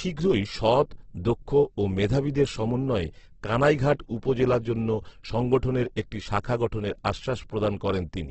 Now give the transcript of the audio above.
শীঘ্রই সৎ, দক্ষ ও মেধাবীদের সমন্বয়ে কানাইঘাট উপজেলার জন্য সংঠনের একটি শাখা গঠনের আশ্বাস প্রদান করেন তিনি